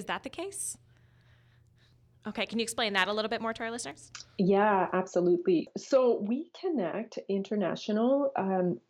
that the case? Okay, can you explain that a little bit more to our listeners? Yeah, absolutely. So, WeConnect International um,